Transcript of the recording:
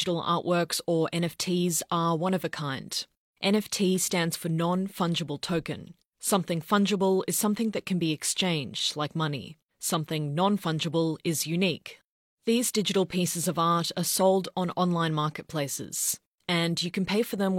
digital artworks or NFTs are one of a kind. NFT stands for non fungible token. Something fungible is something that can be exchanged, like money. Something non fungible is unique. These digital pieces of art are sold on online marketplaces, and you can pay for them